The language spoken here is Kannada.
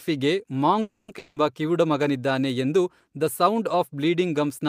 ಮರ್ಫಿಗೆ ಮಾಂಕ್ ಎಂಬ ಕಿವುಡ ಮಗನಿದ್ದಾನೆ ಎಂದು 'ದ ಸೌಂಡ್ ಆಫ್ ಬ್ಲೀಡಿಂಗ್ ಗಮ್ಸ್'ನ